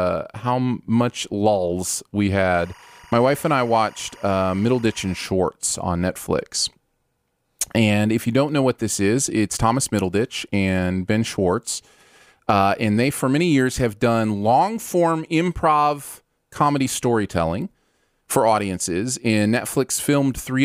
uh, how much lulls we had. My wife and I watched uh, Middleditch and Schwartz on Netflix. And if you don't know what this is, it's Thomas Middleditch and Ben Schwartz. Uh, and they, for many years, have done long form improv comedy storytelling for audiences. And Netflix filmed three